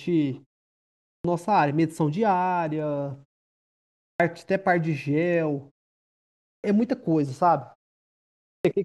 gente nossa área, medição diária parte, até par de gel. é muita coisa, sabe? o que